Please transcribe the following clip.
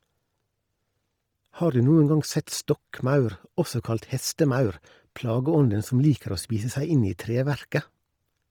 Har du noen gang sett stokkmaur, også kalt hestemaur, plageånden som liker å spise seg inn i treverket?